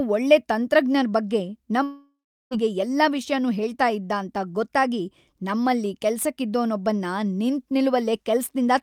ಒಳ್ಳೆ ತಂತ್ರಜ್ಞರ್ ಬಗ್ಗೆ ನಮ್‌ ಎಲ್ಲ ವಿಷ್ಯನೂ ಹೇಳ್ತಾ ಇದ್ದಾಂತ ಗೊತ್ತಾಗಿ ನಮ್ಮಲ್ಲಿ ಕೆಲ್ಸಕ್ಕಿದ್ದೋನೊಬ್ಬನ್ನ ನಿಂತ್‌ನಿಲುವಲ್ಲೇ ಕೆಲ್ಸದಿಂದ